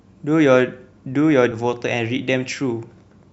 do your do your voter and read them through